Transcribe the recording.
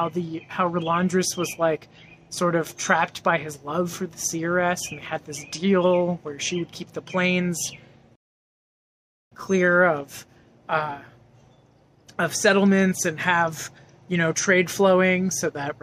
the how Ryllandaras was like, sort of trapped by his love for the Seeress and had this deal where she would keep the planes clear of uh, of settlements and have you know trade flowing so that